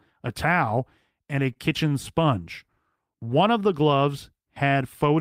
a towel, and a kitchen sponge. One of the gloves had